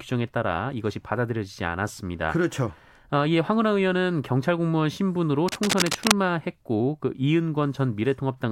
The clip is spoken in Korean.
규정에 따라 이것이 받아들여지지 않았습니다. 그렇죠. 아, 에 황은하 의원은 경찰 공무원 신분으로 총선에 출마했고 그 이은권 전 미래통합당